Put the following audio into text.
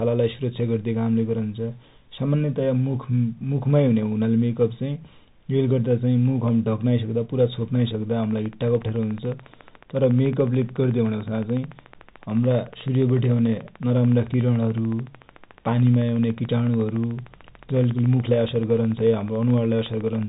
छालालाई सुरक्षित गद्या काम लै गरुन्छ, सामान्यतया ११२ मुखमाई हुन्या हुनाले मेकअप चाही येले गर्दा चाहि मुख ढकी नाइ सक्दा, हमलाई हिट्टाकी अप्ठ्यारो हुन्छ । तर मेकअपले गद्यौ भुण्यापाछा चाही हमरा सुर्यवठे औन्या नराम्रा किरणहरु, पानीमा औन्या किटाणुहरु जैले मुखलाई असर गरन्छ या हमरा अनुहारलाइ असर गरुन्छ